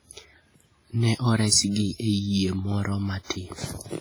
Ne oresgi e yie moro matin.